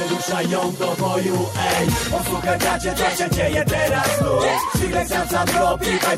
ruszają do boju Ej, posłuchaj bracie, co się dzieje teraz tu Chile sam sam zrobi,